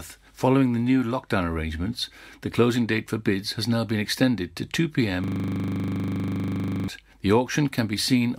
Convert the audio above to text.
Following the new lockdown arrangements, the closing date for bids has now been extended to 2 p.m. The auction can be seen